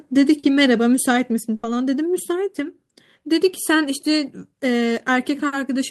Dedi ki merhaba müsait misin falan dedim müsaitim. Dedi ki sen işte e, erkek arkadaşımın